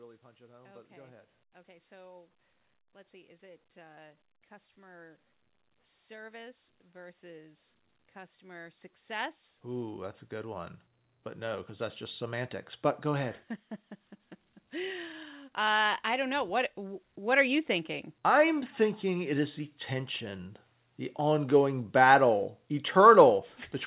really punch it home. Okay. But go ahead. Okay, so let's see. Is it uh, customer service versus customer success? Ooh, that's a good one. But no, because that's just semantics. But go ahead. Uh, I don't know what what are you thinking? I'm thinking it is the tension the ongoing battle, eternal,